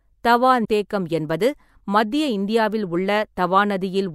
தவா நீர்த்தேக்கம் என்பது மத்திய இந்தியாவில் உள்ள தவா நதியில்